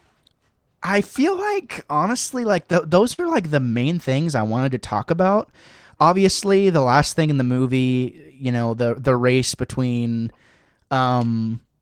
I feel like honestly, like th- those are like the main things I wanted to talk about. Obviously, the last thing in the movie, you know, the the race between um,